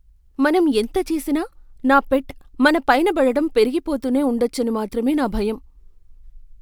మనం ఎంత చేసినా నా పెట్ మన పైనబడటం పెరిగిపోతూనే ఉండొచ్చని మాత్రమే నా భయం.